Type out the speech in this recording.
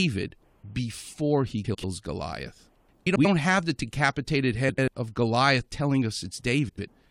David before he kills Goliath. We don't have the decapitated head of Goliath telling us it's David.